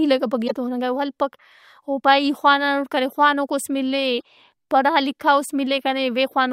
ہی لگپک ای آن تہ۔ اوہننگا ئے او ہلپک۔ او پائہہ ای خوانانٹ کنے خوانوکوس مِلّہِ۔ پڑھا لکھاؤس ملہِ کنے۔ بے